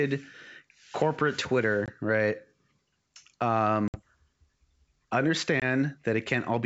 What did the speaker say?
corporate Twitter, right? Um, understand that it can't all be